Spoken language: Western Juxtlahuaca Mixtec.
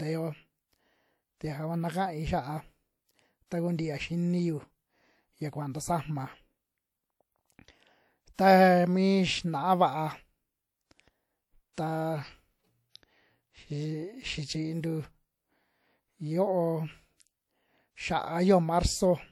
nteo, ta yaka kua nakaai xia'a taku ntia xiniyu ya kuaa ntasama, ta mii xina'a vaa ta xi xii chiintu ya yo'o xia'a yojo marzo,